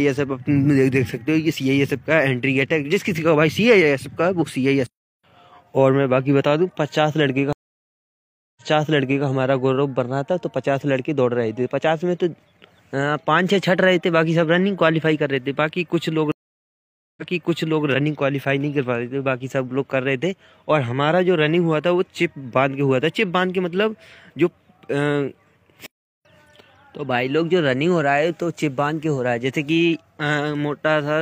S F आप देख देख सकते हो कि सी आई एस एफ का एंट्री गेट है जिस किसी का भाई सी आई एस एफ का वो सी आई एस और मैं बाकी बता दूँ पचास लड़के का हमारा गौरव बन रहा था तो पचास लड़के दौड़ रहे थे पचास में तो पाँच छः छठ रहे थे बाकी सब रनिंग क्वालिफाई कर रहे थे बाकी कुछ लोग रनिंग क्वालिफाई नहीं कर पा रहे थे बाकी सब लोग कर रहे थे और हमारा जो रनिंग हुआ था वो चिप बांध के हुआ था चिप बांध के मतलब जो आ, तो भाई लोग जो रनिंग हो रहा है तो चिप बांध के हो रहा है जैसे कि आ, मोटा सा